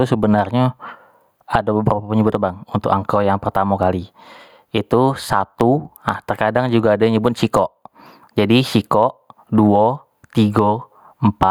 sebenarnyo ado beberapo penyebutan bang untuk angko yang pertamo kali, itu satu nah terkadang do jugo yang nyebut sikok, jadi sikok, duo, tigo, empat,